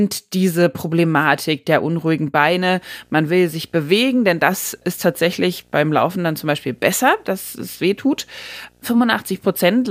beginnt diese Problematik der unruhigen Beine. Man will sich bewegen, denn das ist tatsächlich beim Laufen dann zum Beispiel besser, dass es weh tut. 85 Prozent